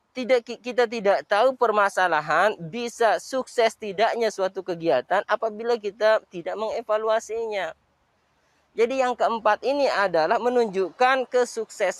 tidak kita tidak tahu permasalahan bisa sukses tidaknya suatu kegiatan apabila kita tidak mengevaluasinya. Jadi yang keempat ini adalah menunjukkan kesuksesan